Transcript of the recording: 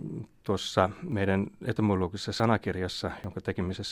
tuossa meidän etymologisessa sanakirjassa, jonka tekemisessä